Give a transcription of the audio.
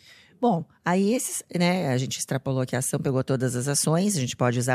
Bom, aí esses, né, a gente extrapolou aqui a ação, pegou todas as ações, a gente pode usar